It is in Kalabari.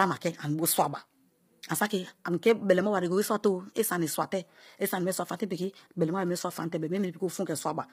pilama ke ani bo swaba. Ani saki anike belemabare go̠ye-go̠ye i̠ swate-o i̠ sani swate, i sani me swa famte i piki bo ani belemabare me swa fam-te i meni piki bo fan ke swaba